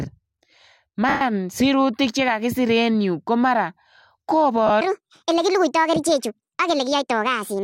maran sirutik che kakisir en yu, komaran koboru elekilukuito Kerichechu anan ko ele kiyoitoo kasiniton.